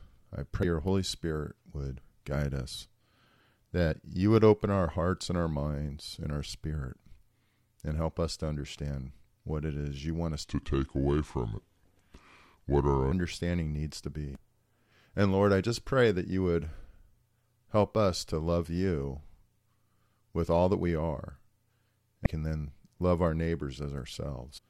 I pray your Holy Spirit would guide us, that you would open our hearts and our minds and our spirit and help us to understand what it is you want us to take away from it, what our understanding needs to be. And Lord, I just pray that you would help us to love you with all that we are, and can then love our neighbors as ourselves.